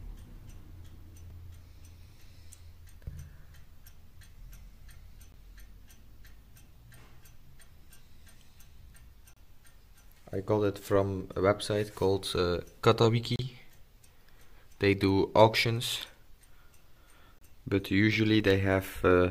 I got it from a website called uh, Catawiki. They do auctions, but usually they have uh,